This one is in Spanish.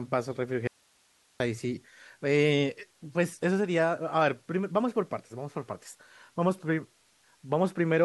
base refrigerante. ahí sí. eh, pues eso sería, a ver, prim- vamos por partes, vamos por partes. Vamos, pri- vamos primero